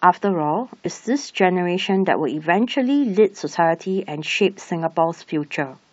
after all is this generation that will eventually lead society and shape Singapore's future